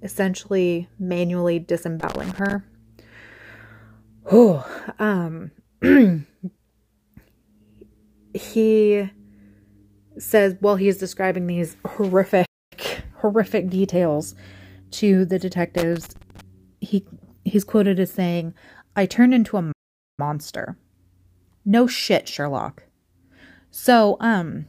essentially manually disemboweling her oh, um, he says while well, he is describing these horrific, horrific details to the detectives, he he's quoted as saying, "I turned into a monster." No shit, Sherlock. So, um,